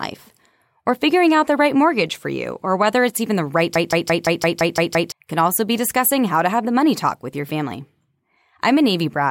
life or figuring out the right mortgage for you or whether it's even the right Can also be discussing how to have the money talk with your family. I'm a Navy brat